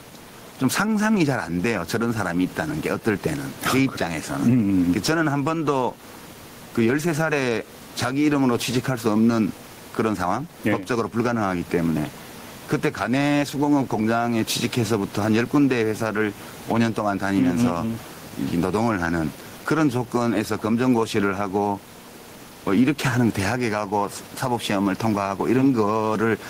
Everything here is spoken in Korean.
좀 상상이 잘 안 돼요. 저런 사람이 있다는 게 어떨 때는 아, 제 아, 입장에서는. 음, 음. 저는 한 번도 그 13살에 자기 이름으로 취직할 수 없는 그런 상황 예. 법적으로 불가능하기 때문에 그때 가내 수공업 공장에 취직해서부터 한 10군데 회사를 5년 동안 다니면서 음, 음. 음. 노동을 하는 그런 조건에서 검정고시를 하고 뭐 이렇게 하는 대학에 가고 사법시험을 통과하고 이런 음. 거를